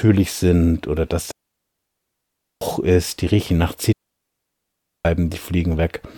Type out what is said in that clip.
natürlich sind oder dass Geruch ist. Die riechen nach Zitrus bleiben die Fliegen weg.